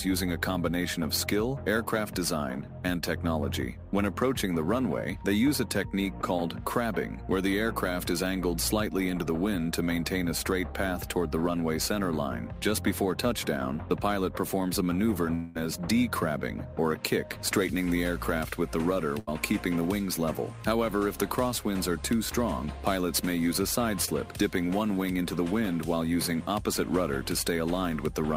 using a combination of skill, aircraft design, and technology. When approaching the runway, they use a technique called crabbing, where the aircraft is angled slightly into the wind to maintain a straight path toward the runway centerline. Just before touchdown, the pilot performs a maneuver as decrabbing, or a kick, straightening the aircraft with the rudder while keeping the wings level. However, if the crosswinds are too strong, pilots may use a side Slip, dipping one wing into the wind while using opposite rudder to stay aligned with the